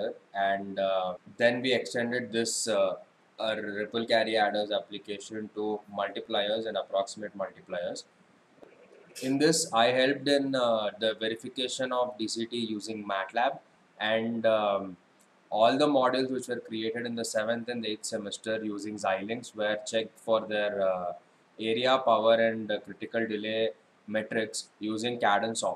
and uh, then we extended this uh, ripple carry adders application to multipliers and approximate multipliers. In this I helped in uh, the verification of DCT using MATLAB and um, all the models which were created in the seventh and eighth semester using Xilinx were checked for their uh, area, power, and uh, critical delay metrics using Cadence